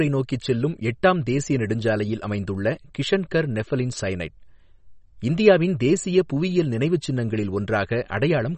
நோக்கிச் செல்லும் எட்டாம் தேசிய நெடுஞ்சாலையில் அமைந்துள்ள கிஷன்கர் நெஃபலின் சயெனைட், இந்தியாவின் தேசிய புவியியல் நினைவுச்சின்னங்களில் ஒன்றாக அடையாளம்